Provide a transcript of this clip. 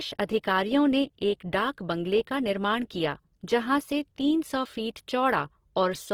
अधिकारियों ने एक डाक बंगले का निर्माण किया जहाँ से तीन सौ फ़ीट चौड़ा और